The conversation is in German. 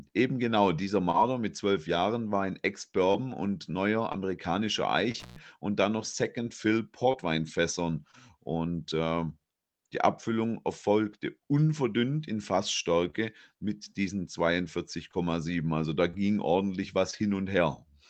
eben genau, dieser Marder mit zwölf Jahren war ein Ex-Bourbon und neuer amerikanischer Eiche und dann noch Second Fill Portweinfässern. Und äh, die Abfüllung erfolgte unverdünnt in Fassstärke mit diesen 42,7. Also da ging ordentlich was hin und her.